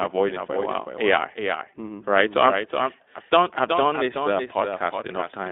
we've been avoiding for a while: AI, mm-hmm. right? So I'm, I've done I've done this uh, podcast